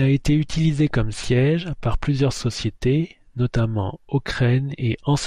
a été utilisé comme siège par plusieurs sociétés, notamment Ocren et